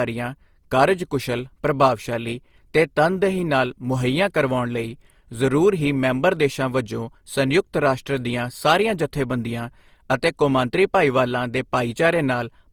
ਕਾਰਜਕੁਸ਼ਲ, ਪ੍ਰਭਾਵਸ਼ਾਲੀ ਤੇ ਤਨਦਹੀ ਨਾਲ ਮੁਹੱਈਆ ਕਰਵਾਉਣ ਲਈ ਜ਼ਰੂਰ ਹੀ ਮੈਂਬਰ ਦੇਸ਼ਾਂ ਵਜੋਂ ਸੰਯੁਕਤ ਰਾਸ਼ਟਰ ਦੀਆਂ ਸਾਰੀਆਂ ਜੱਥੇਬੰਦੀਆਂ ਅਤੇ ਕੌਮਾਂਤਰੀ ਭਾਈਵਾਲਾਂ ਦੇ ਭਾਈਚਾਰੇ ਨਾਲ